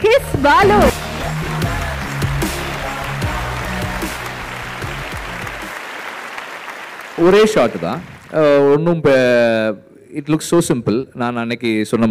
kiss Balu ஒரே shot தான் ஒன்றும் இப்போ இட் லுக்ஸ் ஸோ சிம்பிள் நான் அன்னைக்கு சொன்ன